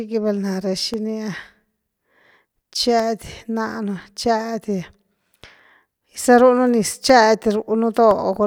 val nare shinia, chiady nanu chiady gysarunu niz chady runu doo’